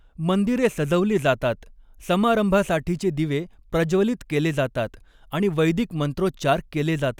मंदिरे सजवली जातात, समारंभासाठीचे दिवे प्रज्वलित केले जातात आणि वैदिक मंत्रोच्चार केले जातात.